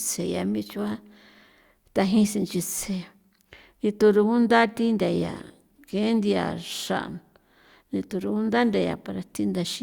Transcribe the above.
nchusen yami chua tajin sen nchise nditu rugunda thi ntha ya ke nthia xra turugunda ntha ya para thi ndaxin